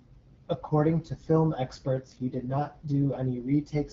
According to film experts, he did not do any retakes